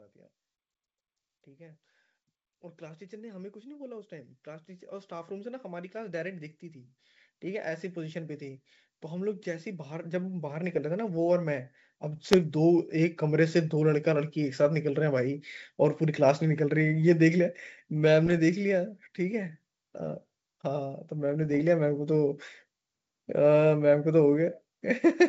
दिया ठीक है और क्लास टीचर ने हमें कुछ नहीं बोला उस टाइम क्लास टीचर और स्टाफ रूम से ना हमारी क्लास डायरेक्ट दिखती थी ठीक है ऐसी पोजीशन पे थी तो हम लोग जैसे ही बाहर जब हम बाहर निकल रहे थे ना वो और मैं अब सिर्फ दो एक कमरे से दो लड़का लड़की एक साथ निकल रहे हैं भाई और पूरी क्लास नहीं निकल रही है ये देख लिया मैम ने देख लिया ठीक है अ, हाँ तो मैम ने देख लिया मैम को तो आ, मैम को तो हो गया